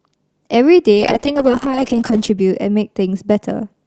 every day I think about how I can contribute and make things better